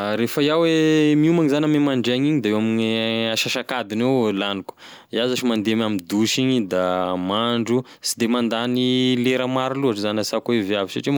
Refa iaho e miomagny zany amine mandraigny igny da eo ame asasakadiny eo laniko, iaho zash mande amy douchy igny da mandro sy de mandagny lera maro loatry zany ah sy akoa viavy satria